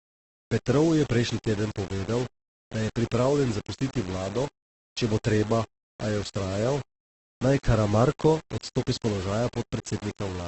Petrov je prejšnji teden povedal, da je pripravljen zapustiti vlado, če bo treba, a je vztrajal, naj Karamarko odstopi s položaja podpredsednika